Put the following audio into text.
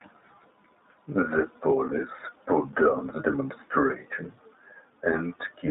The police put down the demonstration and